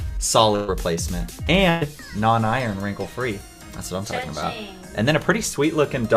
solid replacement. And non-iron wrinkle free. That's what I'm talking about. And then a pretty sweet looking